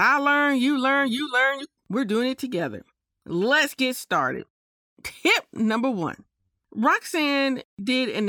I learn, you learn, you learn, you we're doing it together. Let's get started. Tip number one Roxanne did an